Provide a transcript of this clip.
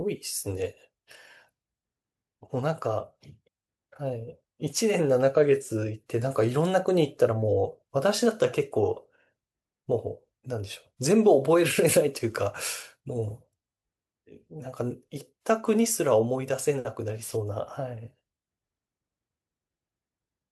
いですね。もうなんか、はい。一年7ヶ月行って、なんかいろんな国行ったらもう、私だったら結構、もう、なんでしょう。全部覚えられないというか、もう、なんか行った国すら思い出せなくなりそうな、はい。